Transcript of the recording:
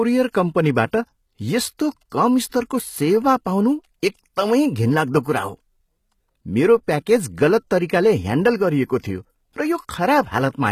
Courier कम्पनीबाट यस्तो कम स्तरको सेवाको पाउनु एकदमै घिनलाग्दो कुरा हो। मेरो प्याकेज गलत तरिकाले ह्यान्डल गरिएको थियो, र यो खराब हालतमा